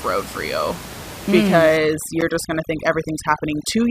road for you. Mm. because mm. you're just going to think everything's happening to